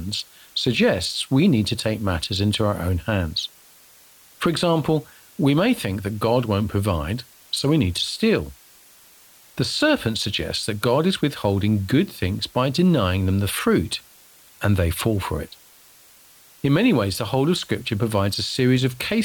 suggests we need to take matters into our own hands. For example, we may think that God won't provide, so we need to steal. The serpent suggests that God is withholding good things by denying them the fruit, and they fall for it. In many ways, the whole of Scripture provides a series of case